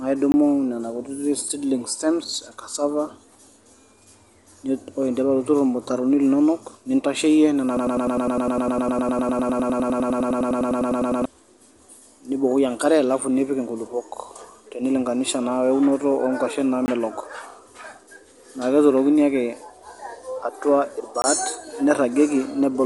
naa idumu nena kutitik seedling stems cassava nin ore indipa atuturo irmutaroni linonok nintasheyie nena ,nibukoki enkare alafu nipik inkulupuok ,tenilinganisha naa weunoto oonkwashen naamelok naa keturokini ake atua irbaat ,neiragieki nebol